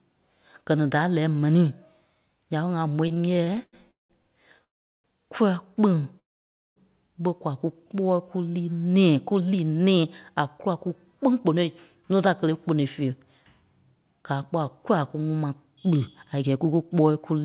Gɛ̀ ni da lɛ̀ɛ mɛnii, ǹya ɓé ŋa môi nyɛɛ, kúa kpîŋ ɓé kwa kú kpɔ́ɔi kú líi nɛ̃ɛ, kú lii nɛ̃ɛ a kûla kú kpîŋ kponôi núu da kélee kponôi fíe. Gáa kpɔ́ kûa a kú ŋuŋ ma kpiri a gɛ́ɛ kú kú kpɔ́ɔi